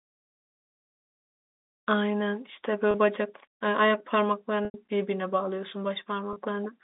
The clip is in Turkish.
Aynen işte böyle bacak, e, ayak parmaklarını birbirine bağlıyorsun, baş parmaklarını,